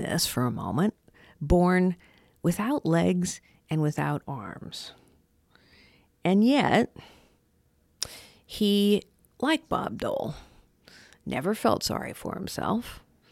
this for a moment, born without legs and without arms. And yet, he, like Bob Dole, never felt sorry for himself,